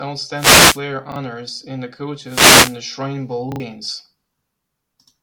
outstanding player honours in the Coaches and the Shrine Bowl games.